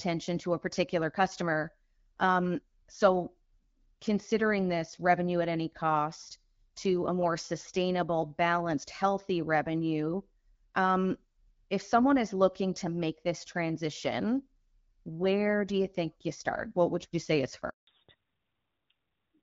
attention to a particular customer um, so considering this revenue at any cost to a more sustainable balanced healthy revenue um, if someone is looking to make this transition where do you think you start what would you say is first